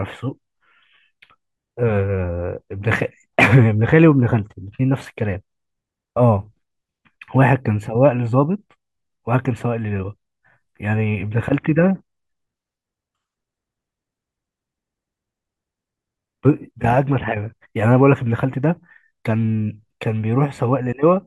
يسوق آه ابن خالي ابن خالي وابن خالتي الاثنين نفس الكلام اه واحد كان سواق لظابط وواحد كان سواق للواء يعني ابن خالتي ده ب- ده اجمل حاجه يعني انا بقول لك ابن خالتي ده كان كان بيروح سواق للواء